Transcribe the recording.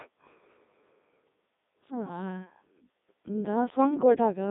Og da sånn går dagene.